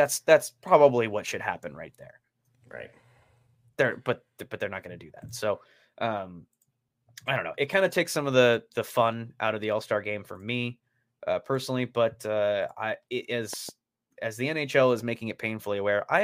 that's that's probably what should happen right there. Right. They're but but they're not going to do that. So um I don't know. It kind of takes some of the the fun out of the All Star game for me uh, personally, but uh, I it is as the NHL is making it painfully aware, I